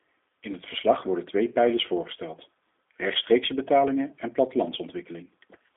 In het verslag worden twee pijlers voorgesteld: rechtstreekse betalingen en plattelandsontwikkeling.